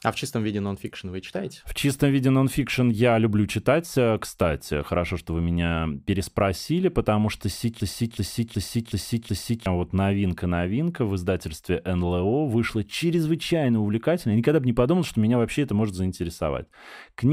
А в чистом виде нонфикшн вы читаете? В чистом виде нонфикшн я люблю читать, э, кстати. Хорошо, что вы меня переспросили, потому что сейчас прямо вот новинка-новинка в издательстве НЛО, вышло чрезвычайно увлекательно. Я никогда бы не подумал, что меня вообще это может заинтересовать.